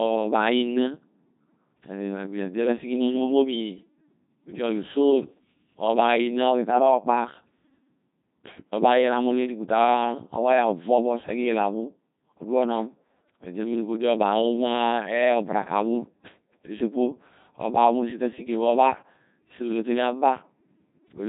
obaay ina, eede asighini olo nomobhiiy podi oghi osoor obaay ina oghi tara okpagh obaay inam olo nadiku ta wire, ovobh oseghe iila bho oduonom ede amen podi oba obaraka bho tesi opo oba ono asike bho oba esi olo odi ta tueni aba